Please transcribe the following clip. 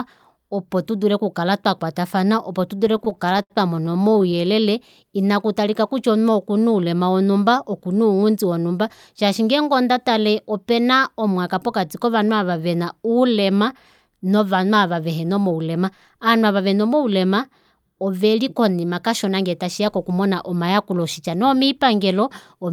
opo tudule okukala twakwatafana opo tudule okukala twamona omauyelele ina kutalika kutya omunhu okuna olema wonumba okuna ounghundi wonumba shaashi ngenge ondatale opena omwaka pokati kovanhu ava vena oulema novanhu aava vehena omaulema ovanhu ava vena omaulema oveli konima kashona ngee tashiya kokumona omayakulo kutya nee omiipangelo kutya nee omiipangelo